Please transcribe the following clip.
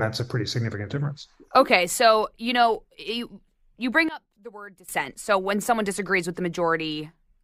that's a pretty significant difference. Okay, so you know, you, you bring up the word dissent. So when someone disagrees with the majority